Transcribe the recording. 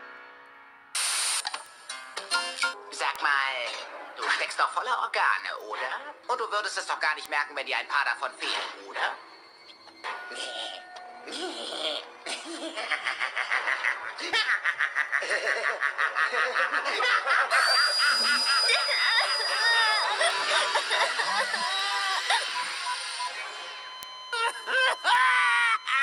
steckst doch voller Organe, oder? Und du würdest es doch gar nicht merken, wenn dir ein paar davon fehlen, oder?